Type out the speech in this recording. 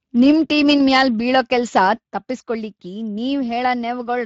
ನಿಮ್‌ ಟೀಮಿನ್‌ ಮ್ಯಾಲ್‌ ಬೀಳ ಕೆಲ್ಸಾ ತಪ್ಪಸ್ಕೊಳ್ಳಿಕ್ಕಿ ನೀವ್‌ ಹೇಳ ನೆವಗೊಳ್‌